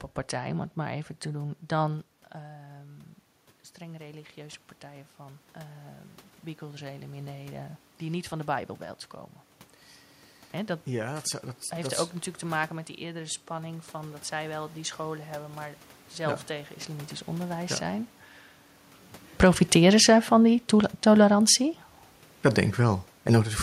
om het maar even te doen, dan um, streng religieuze partijen van uh, biculturele minderheden die niet van de Bijbelbelt komen. Hè, dat ja, dat, dat heeft ook natuurlijk te maken met die eerdere spanning van dat zij wel die scholen hebben, maar zelf tegen islamitisch onderwijs zijn. Profiteren ze van die tolerantie? Dat denk ik wel. En ook van,